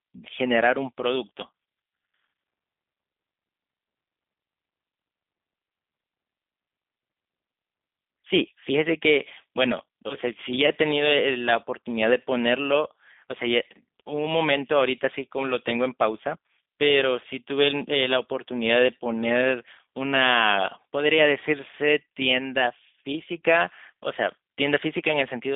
generar un producto. Sí, fíjese que, bueno, o sea, sí ya he tenido eh, la oportunidad de ponerlo, o sea, ya- un momento ahorita sí como lo tengo en pausa, pero sí tuve el- eh, la oportunidad de poner una, podría decirse tienda física, o sea, tienda física en el sentido,